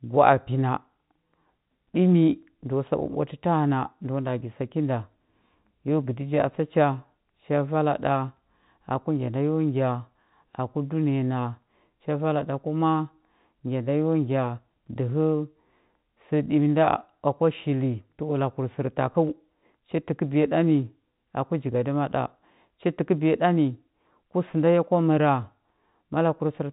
Gwa a pi na ɗimi ndəo sa ɓwaɓwatə taana ndəoi nda gi a ki nda yo gədi ja tsa cha cha vala ɗa aku ngya na nda yo ngya cha vala ɗa kuma ngya nda yo ngya dəhə sə ɗimi nda kwa shilili təwa lakur sərtakəu cha təkəbiya ɗa ni aku jigadəma ɗa ha təkəbiya ni ku sə nda ya kwa məra ma lakur